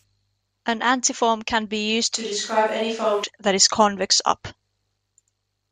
An antiform can be used to describe any fold that is convex up.